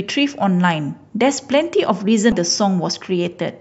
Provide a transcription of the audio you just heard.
retrieve online there's plenty of reason the song was created